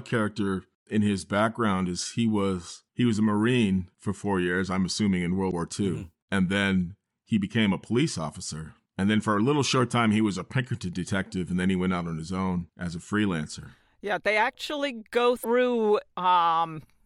character in his background is he was he was a Marine for four years, I'm assuming in World War II, mm-hmm. and then he became a police officer and then for a little short time, he was a Pinkerton detective, and then he went out on his own as a freelancer. Yeah, they actually go through um,